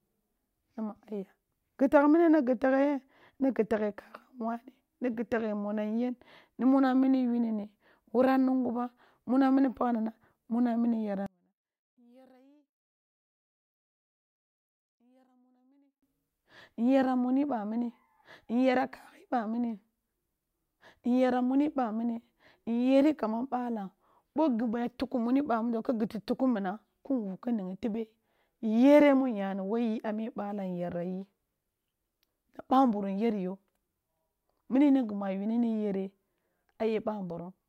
nama auya gitakh mini ni gitaghe yen ni gita ghe kagham wane, ni gitaghe munam yen, nim unam mini yuni wuram mungu ba, munam mini pakh na na, munam mini year minam nyera yi nyera munam nuni nyera mini baminni, nyera kahkhi bamini, nyera numi ba mini, nyeri kaman balam. Bo gibira ya tuku muni bamado ke giti tuki minam ku wuu ken nnighi tebe yere mi nyani wo yi a nu balam nyera yi ki bamburum yer yo, mini nig imu ya yuni yere a yer yo, mini nig imu ya yuni yere a yer bamburum.